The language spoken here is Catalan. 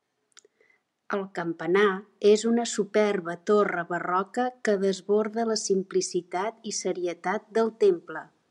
El campanar és una superba torre barroca que desborda la simplicitat i serietat del temple.